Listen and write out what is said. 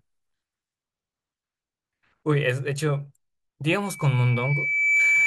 Uy, es de hecho, digamos con mondongo.